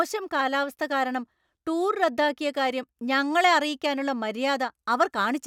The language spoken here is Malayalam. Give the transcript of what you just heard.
മോശം കാലാവസ്ഥ കാരണം ടൂർ റദ്ദാക്കിയ കാര്യം ഞങ്ങളെ അറിയിക്കാനുള്ള മര്യാദ അവർ കാണിച്ചില്ല.